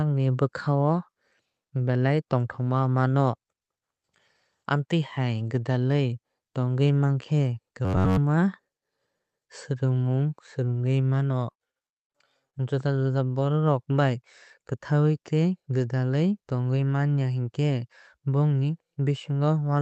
bwkhao belai tongthokma mano. Amtuihai gwdalwui tongwui maankhe kwbangma swrungmung swrungwui mano. Juda juda borok rok bai kwthaui tei gwlalwui tongwui maan ya hinkhe bongni bisingo